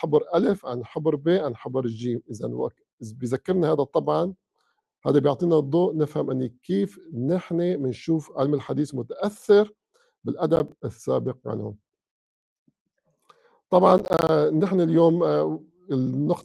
الحبر ألف عن حبر ب عن حبر الجيم إذا بذكرنا هذا طبعا هذا بيعطينا الضوء نفهم أن كيف نحن بنشوف علم الحديث متأثر بالأدب السابق عنه طبعا آه نحن اليوم آه النقطة